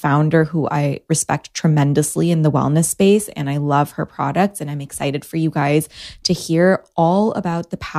founder who who I respect tremendously in the wellness space. And I love her products. And I'm excited for you guys to hear all about the